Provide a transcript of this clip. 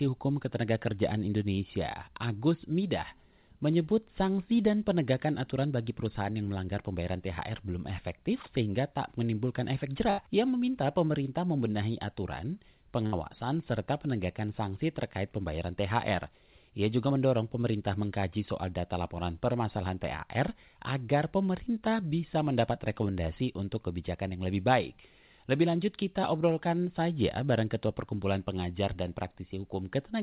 Hukum Ketenaga Kerjaan Indonesia, Agus Midah, menyebut sanksi dan penegakan aturan bagi perusahaan yang melanggar pembayaran THR belum efektif sehingga tak menimbulkan efek jerah. Ia meminta pemerintah membenahi aturan, pengawasan, serta penegakan sanksi terkait pembayaran THR. Ia juga mendorong pemerintah mengkaji soal data laporan permasalahan THR agar pemerintah bisa mendapat rekomendasi untuk kebijakan yang lebih baik. Lebih lanjut kita obrolkan saja bareng Ketua Perkumpulan Pengajar dan Praktisi Hukum Ketenaga